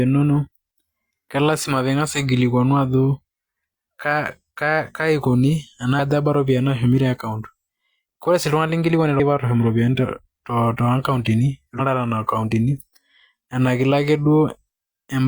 inonok ke lazima ping'as aigilikuanu ajo kai ikuni anaa katha eba ropiani naashumi te akaunt. Kore sii iltung'anak linkilikuan naa laidipa atushum iropiani to akauntini, iltung'anak loota nena akauntini anake ilo akeduo